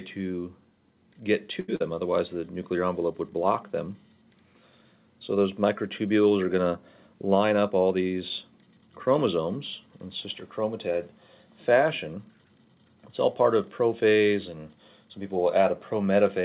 to get to them. Otherwise, the nuclear envelope would block them. So those microtubules are going to line up all these chromosomes in sister chromatid fashion. It's all part of prophase, and some people will add a prometaphase.